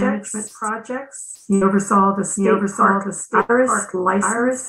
management projects. He oversaw the state park iris license